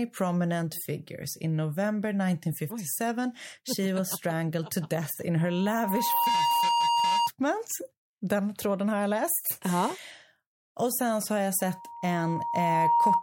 prominent figures. In November 1957 Oj. she was strangled to death in her lavish Frankfurt apartment. Den tråden har jag läst. Uh -huh. Och sen så har jag sett en eh, kort